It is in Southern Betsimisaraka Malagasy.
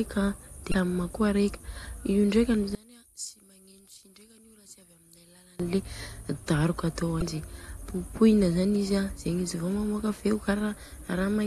reka an, de tamtam kôa reka. Io ndrekany zany an tsy magneno ndrekany Io ra tsy avy amin'ny alalan'ny le daroka atô ananjy, popohina zany izy a zegny vô mamoaka feo kara ra